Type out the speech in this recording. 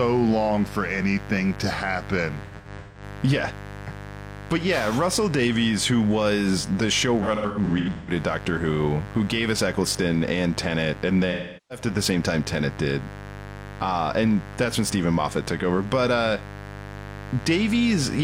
long for anything to happen. Yeah, but yeah, Russell Davies, who was the showrunner who rebooted Doctor Who, who gave us Eccleston and Tennant, and then at the same time Tennant did. Uh, and that's when Steven Moffat took over. But uh, Davies, yeah,